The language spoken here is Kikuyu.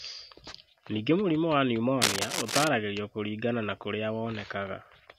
Ningĩ mũrimũ wa pneumonia ũtaaragĩrio kũringana na kũrĩa wonekaga.